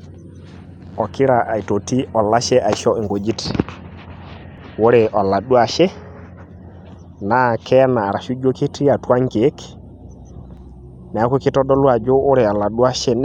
ogira aitoti olashe aisho nkujit, ore oladuo ashe naa keena arashu ijo ketii atua nkeek, neeku kitodolu ajo ore oladuo ashe